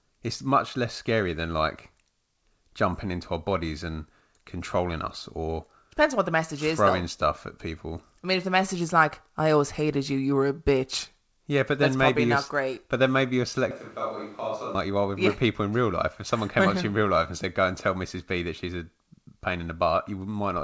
It's much less scary than like jumping into our bodies and controlling us or depends on what the message is. Throwing stuff at people. I mean, if the message is like "I always hated you, you were a bitch," Yeah, but then That's maybe you're, not great. But then maybe you're selective about what you pass on, like you are with yeah. people in real life. If someone came up to you in real life and said, "Go and tell Mrs. B that she's a pain in the butt," you might not